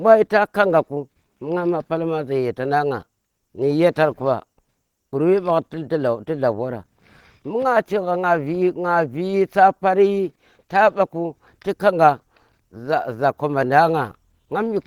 mbu wayi ta khangha ku mbu nga ma palama za ye ta dan nga nuyi yatar ku mba kuruwe mba tu dlab tu dlab wara, mbu nga chingha nga vi nga vi sapari taba ku tu khangha za za kombadanga ngam yi